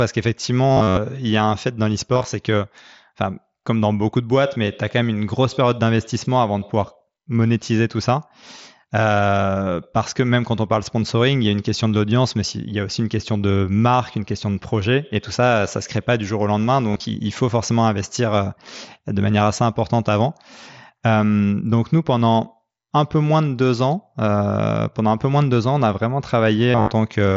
parce qu'effectivement, euh, il y a un fait dans l'esport, c'est que, enfin, comme dans beaucoup de boîtes, mais tu as quand même une grosse période d'investissement avant de pouvoir monétiser tout ça. Euh, parce que même quand on parle sponsoring, il y a une question de l'audience, mais il y a aussi une question de marque, une question de projet, et tout ça, ça se crée pas du jour au lendemain, donc il, faut forcément investir euh, de manière assez importante avant. Euh, donc nous, pendant un peu moins de deux ans, pendant un peu moins de deux ans, on a vraiment travaillé en tant que